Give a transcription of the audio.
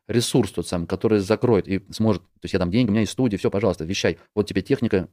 ресурса тот самый, который закроет и сможет, то есть я дам деньги, у меня есть студия, все, пожалуйста, вещай, вот тебе техника,